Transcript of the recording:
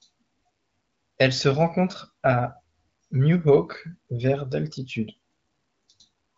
Elle se rencontre à Mwe Hauk vers d'altitude.